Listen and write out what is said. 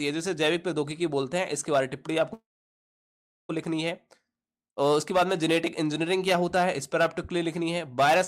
है जैसे जैविक प्रौद्योगिकी बोलते हैं इसके बारे में टिप्पणी आपको लिखनी है और उसके बाद में जेनेटिक इंजीनियरिंग क्या होता है इस पर आप टिप्पणी लिखनी है वायरस